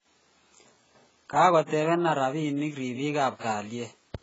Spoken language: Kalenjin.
Kakotebenaa robinik ribikab kalyet